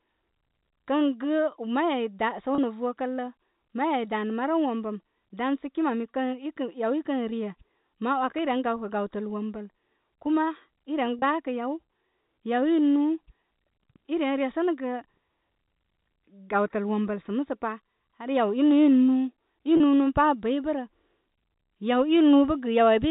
kən gə may ai səw nə vokələ, may di danə maram wombəm dan sə kim ami ikən, yaw i kən re, ma 'wakə i ren gaw kə' gawtəl wombəl kuma i ren gbaakə yaw, yaw in nūū, i ren resəgə, gawtəl wombəl sə musə pa ha yaw inu in nūū, i nūūnūn pa abəybə'bə'rə yaw i nūū bə' gɨ yaw ai bə'